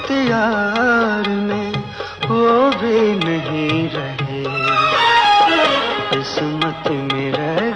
इख्तियार में वो भी नहीं रहे किस्मत में रहे